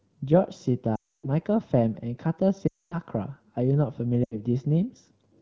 George Sita Michael Fam and Kartar Singh Thakral are you not familiar with these names